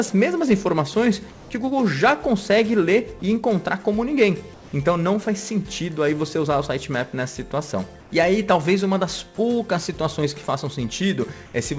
as mesmas informações que o Google já consegue ler e encontrar como ninguém. Então não faz sentido aí você usar o sitemap nessa situação. E aí, talvez uma das poucas situações que façam sentido é se